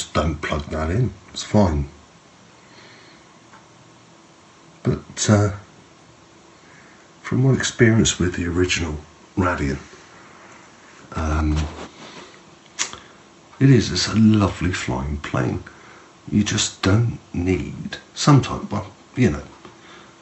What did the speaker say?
don't plug that in. It's fine. But uh, from my experience with the original Radian, um, it is, it's a lovely flying plane. You just don't need, sometimes, well, you know,